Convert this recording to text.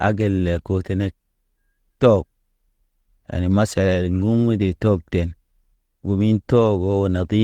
agel le kotene. Tɔ, yani masa ŋguŋ de tɔgten, ŋgumi tohogo na tʃi